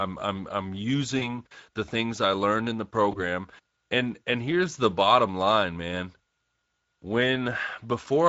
I'm I'm I'm using the things I learned in the program and and here's the bottom line, man. When before